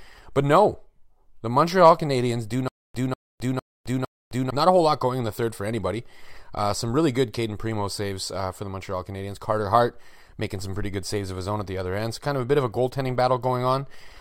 But no, the Montreal Canadiens do not Not a whole lot going in the third for anybody. Uh, some really good Cayden Primeau saves uh, for the Montreal Canadiens. Carter Hart making some pretty good saves of his own at the other end. So kind of a bit of a goaltending battle going on.